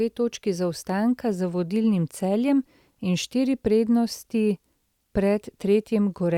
dve točki zaostanka za vodilnim Celjem in štiri prednosti pred tretjim